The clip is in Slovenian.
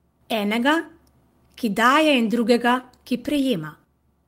Enega, ki daje in drugega, ki prejema.